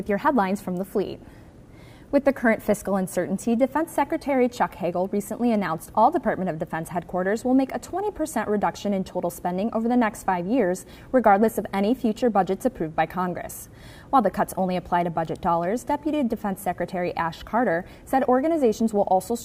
with your headlines from the fleet. With the current fiscal uncertainty, Defense Secretary Chuck Hagel recently announced all Department of Defense headquarters will make a 20% reduction in total spending over the next five years, regardless of any future budgets approved by Congress. While the cuts only apply to budget dollars, Deputy Defense Secretary Ash Carter said organizations will also